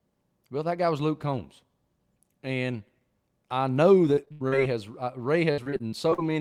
Well, that guy was Luke Combs, and I know that Ray has uh, Ray has written so many